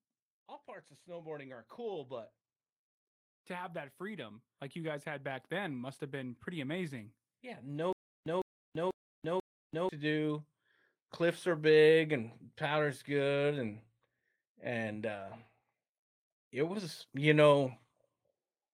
all parts of snowboarding are cool, but to have that freedom like you guys had back then must have been pretty amazing. Yeah, no to do. Cliffs are big and powder's good and and uh it was, you know,